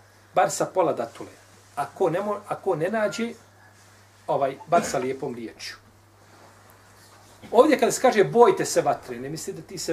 bar sa pola datule, ako ne, mo, ako ne nađe, ovaj, bar sa lijepom riječu. Ovdje kada se kaže bojte se vatre, ne misli da ti se